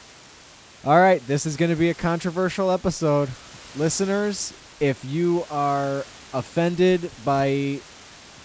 All right, this is going to be a controversial episode. Listeners, if you are offended by